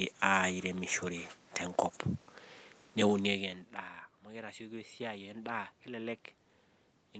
aaremishore tenkop, neunieki endaa amu keitasioki esiaI endaa, kelelek